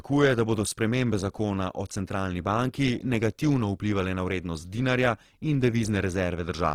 pričakuje, da bodo spremembe zakona o centralni banki negativno vplivale na vrednost dinarja in devizne rezerve države.